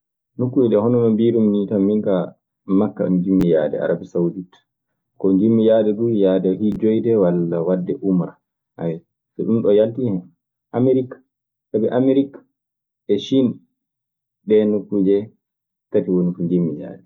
Nokkuuje, hono no mbiirumi nii tan, minkaa makka njimmi yaade, arabi sawdit. Ko njimmi yaade duu yaade hijjoyde walla waɗede umra. So ɗunɗoo yaltii hen, amerik, sabi amerik e siin, ɗee nokkuuje tati ngoni ko njimmi yaade.